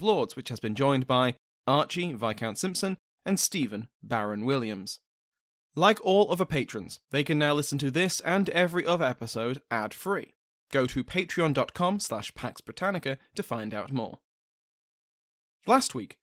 Lords, which has been joined by Archie, Viscount Simpson, and Stephen, Baron Williams. Like all other patrons, they can now listen to this and every other episode ad-free. Go to patreon.com slash paxbritannica to find out more. Last week,